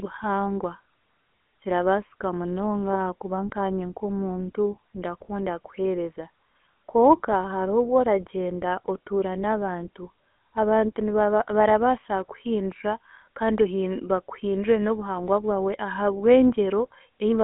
obuhangwa, kirabaasika munonga ahaakuba nkaanye nk'omuntu ndakunda kuheereza konka hariho obworagyenda otuura n'abantu abantu nibaba barabaasa kukuhindura kandi ohi- bakuhindure n'obuhngwa bwawe ahabw'engyero ei